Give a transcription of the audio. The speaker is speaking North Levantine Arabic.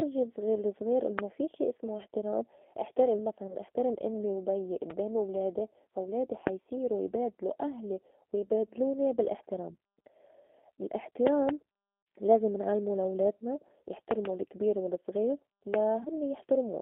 الزغير- الزغير إنّو في شي اسمو إحترام، إحترم مسلاً احترم أمّي وبيي إدّام ولادي فا ولادي حا يصيروا يبادلو أهلي ويبادلوني بالأحترام. الأحترام لازم نعلمو لا ولادنا يحترمو الكبير والزغير لا هنّي يحترمون